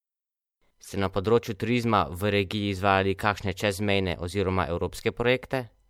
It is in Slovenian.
Ste na področju turizma v regiji izvajali kakšne čezmejne oziroma evropske projekte?